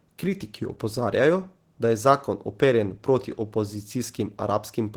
Kritiki opozarjajo, da je zakon uperjen proti opozicijskim arabskim